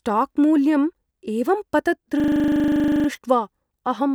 stock मूल्यं एवं पतत् दृष्ट्वा अहं